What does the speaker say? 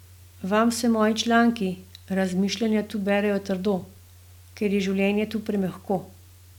Vam se moji članki, razmišljanja tu berejo trdo, ker je življenje tu premehko.